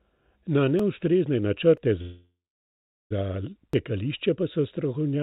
Na neustrezne načrte za tekališče pa so strokovnjaki